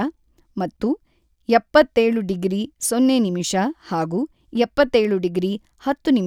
ಮತ್ತು ಎಪ್ಪತ್ತೇಳು ಡಿಗ್ರಿ ಸೊನ್ನೆ ನಿಮಿಷ ಹಾಗೂ ಎಪ್ಪತ್ತೇಳು ಡಿಗ್ರಿ ಹತ್ತು